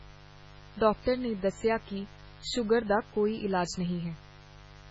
Doctor ਨੇ ਮੈਨੂੰ ਦੱਸਿਆ ਕੀ ਸ਼ੂਗਰ ਦਾ ਕੋਈ ਇਲਾਜ ਨਹੀਂ ਹੈ।